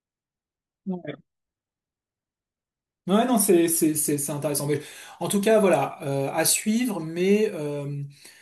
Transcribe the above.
Ouais. Ouais, non, c'est, c'est, c'est, c'est intéressant. Mais en tout cas, voilà, euh, à suivre, mais euh,